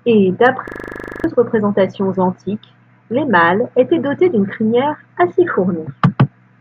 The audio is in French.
Et d'après représentations antiques les mâles étaient dotés d'une crinière assez fournie.